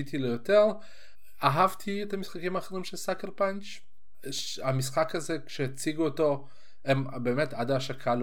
ליותר. אהבתי את המשחקים האחרים של סאקר פאנץ', המשחק הזה כשהציגו אותו הם באמת עד ההשקה לא